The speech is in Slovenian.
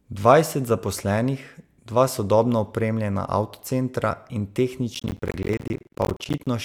Dvajset zaposlenih, dva sodobno opremljena avtocentra in tehnični pregledi pa očitno